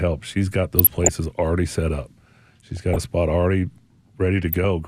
help. She's got those places already set up. She's got a spot already ready to go,